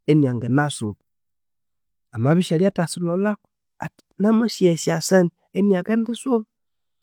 inianginasuba amabya isyalhya thasilholako athi namasiya esyasente inakendisuba.